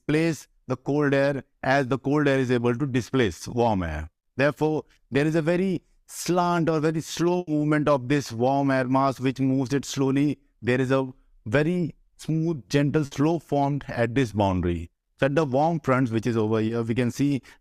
displace the cold air as the cold air is able to displace warm air. Therefore, there is a very slant or very slow movement of this warm air mass which moves it slowly. There is a very smooth, gentle, slow formed at this boundary that the warm front which is over here, we can see